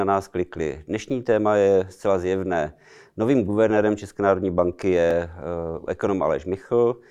nás klikli. Dnešní téma je zcela zjevné. Novým guvernérem České národní banky je eh, ekonom Aleš Michl,